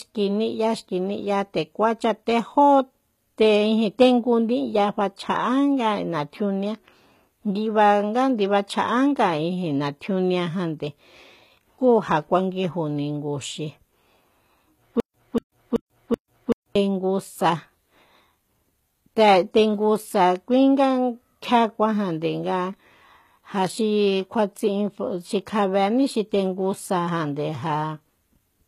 ni'ya xki ni'ya tekuacha tejó te- tengu ni'ya fachja'anga natjunia ndiba nga ndiba chja'a nga ijin natjuniajande kú ja kuanguijo ninguxi kui tengu sa te- tengú sa kui nga kjiakuajande nga ja xi kjua tsi'in xi kjabení xi tengu sa jande ja